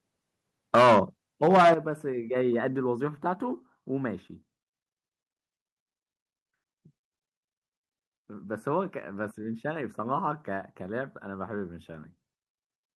اه هو بس جاي يأدي الوظيفة بتاعته وماشي بس هو ك... بس بن شرقي بصراحة ك... كلاعب أنا بحب بن شرقي